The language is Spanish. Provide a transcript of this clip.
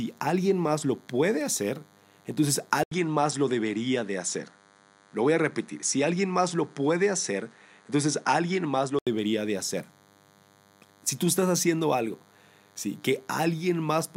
alguien más lo puede hacer, entonces alguien más lo debería de hacer. Lo voy a repetir, si alguien más lo puede hacer, entonces alguien más lo debería de hacer. Si tú estás haciendo algo ¿sí? que alguien más